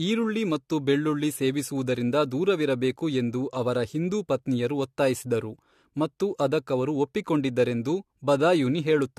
ಈರುಳ್ಳಿ ಮತ್ತು ಬೆಳ್ಳುಳ್ಳಿ ಸೇವಿಸುವುದರಿಂದ ದೂರವಿರಬೇಕು ಎಂದು ಅವರ ಹಿಂದೂ ಪತ್ನಿಯರು ಒತ್ತಾಯಿಸಿದರು ಮತ್ತು ಅದಕ್ಕವರು ಒಪ್ಪಿಕೊಂಡಿದ್ದರೆಂದು ಬದಾಯುನಿ ಹೇಳುತ್ತಾರೆ